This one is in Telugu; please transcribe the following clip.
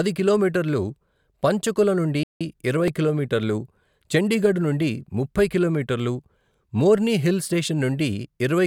పది కిలోమీటర్లు, పంచకుల నుండి ఇరవై కిలోమీటర్లు, చండీగఢ్ నుండి ముప్పై కిలోమీటర్లు, మోర్ని హిల్ స్టేషన్ నుండి ఇరవై